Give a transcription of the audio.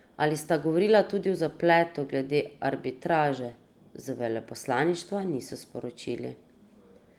Ali sta govorila tudi o zapletu glede arbitraže, z veleposlaništva niso sporočili.